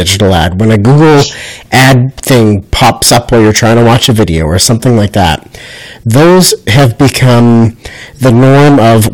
digital ad, when a Google ad thing pops up while you're trying to watch a video or something like that, those have become the norm of